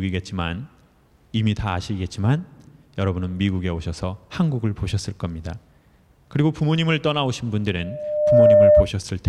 미국이겠지만 이미 다 아시겠지만 여러분은 미국에 오셔서 한국을 보셨을 겁니다. 그리고 부모님을 떠나오신 분들은 부모님을 보셨을